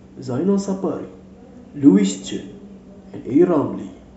Zainal Sapari Louis Chen and A Ramli